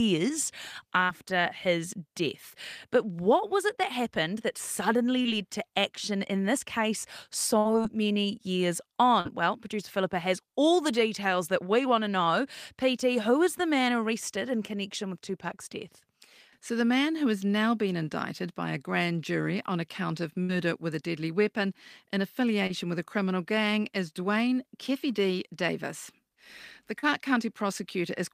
years after his death. But what was it that happened that suddenly led to action in this case so many years on? Well, producer Philippa has all the details that we want to know. PT, who is the man arrested in connection with Tupac's death? So the man who has now been indicted by a grand jury on account of murder with a deadly weapon in affiliation with a criminal gang is Duane D. Davis. The Clark County prosecutor is